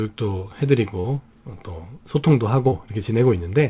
교육도 해드리고 어, 또 소통도 하고 이렇게 지내고 있는데